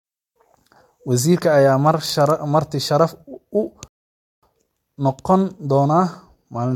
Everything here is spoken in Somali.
Wasiirka ayaa marti sharaf u noqon doona